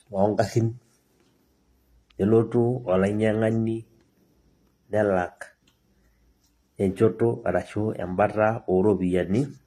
logarrin, nelotu olainyang'ani nelak enchoto arashu ebata oropiyiani,